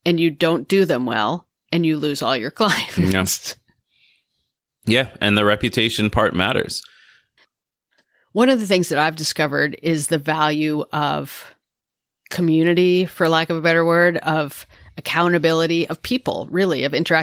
and you don't do them well and you lose all your clients. Yeah. yeah, and the reputation part matters. One of the things that I've discovered is the value of community, for lack of a better word, of accountability, of people, really, of